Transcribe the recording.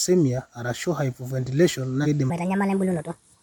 hypoxemia arashuu hypoventilation naa keidim aitanyamala embulunoto .